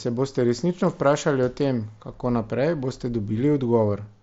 se boste resnično vprašali o tem, kako naprej, boste dobili odgovor.